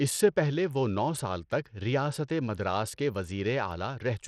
اس سے پہلے وہ نو سال تک ریاست مدراس کے وزیر اعلیٰ رہ